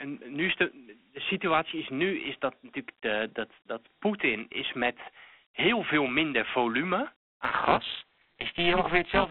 nu is de, situatie is nu is dat natuurlijk de, dat, dat Poetin is met heel veel minder volume aan gas is die ongeveer hetzelfde